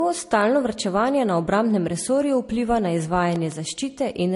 stalno varčevanje na obrambnem resorju vpliva na izvajanje zaščite in